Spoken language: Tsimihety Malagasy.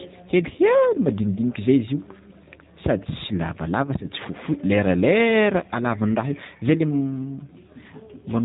helihely madinidinika zay io sady tsy lavalava sady tsy fohy leralera halavandraha zay le man-